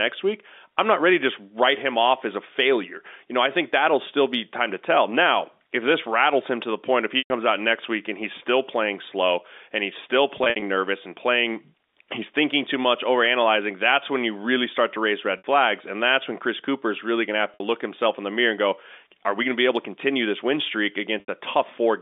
next week i'm not ready to just write him off as a failure you know i think that'll still be time to tell now if this rattles him to the point, if he comes out next week and he's still playing slow and he's still playing nervous and playing he's thinking too much, over analyzing. that's when you really start to raise red flags. And that's when Chris Kuper is really going to have look himself in the mirror and go, are we going to be able to continue this win streak against a tough four